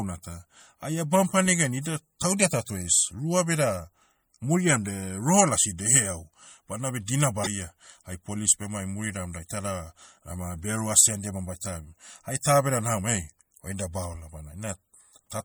gauna ta. Ai ah bampa negan ida, taudia tatoios. Rua beda, muriam de, roho lasi deheau. Badnabe dina ia, hai police bemaim muridam da itada, ma bero asi andia ma baita abim. Hai ta beda nahamao ei, oinda baola bana na,